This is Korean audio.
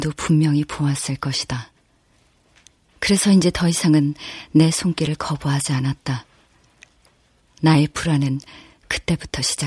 분명히 보았을 것이다. 그래서 이제 더 이상은 내 손길을 거부하지 않았다. 나의 불안은 그때부터